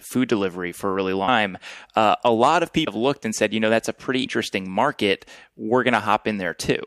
food delivery for a really long time uh, a lot of people have looked and said you know that's a pretty interesting market we're going to hop in there too